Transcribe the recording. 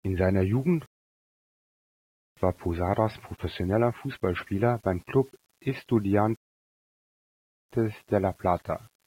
In seiner Jugend war Posadas professioneller Fußballspieler beim Club Estudiantes de La Plata.